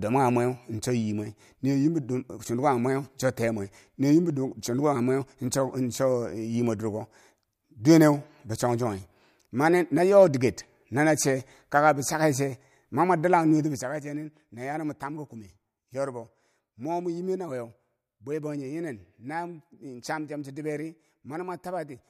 bidom kanghe mweu cho yimwe nii wo yiim be dom chundukut kanghe mweu cho teemwe nii wo yim bido chundukut kanghe mweu cho cho yi mwe durko, duweneu bi chong chonghe mani noyo diker no na che kaa bichakece mwama dilang nuweti bi chake che nin na ya na motam ki kume yorbo mo moyime nawe bwa bangjinghe yinen nan chamchem chodibe ri, ma nimwa taba ti